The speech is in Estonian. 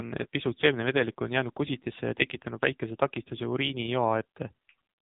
on, et pisut seemnevedelikku on jäänud kusitisse ja tekitanud väikese takistuse uriinijoa ette.